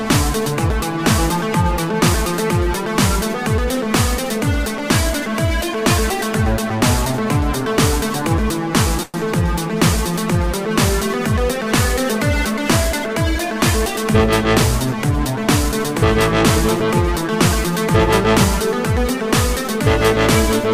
Thank you.